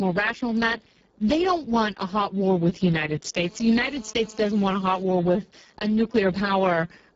more rational than that they don't want a hot war with the United States. The United States doesn't want a hot war with a nuclear power